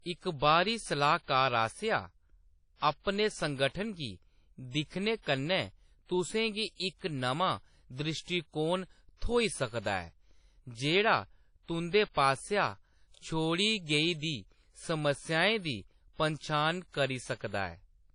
इक बाह्‌री सलाह्‌‌‌कार आसेआ अपने संगठन गी दिक्खने कन्नै तुसें गी इक नमां द्रिश्टीकोण थ्होई सकदा ऐ जेह्‌‌ड़ा तुंʼदे पासेआ छोड़ी गेई दी समस्याएं दी पन्छान करी सकदा ऐ।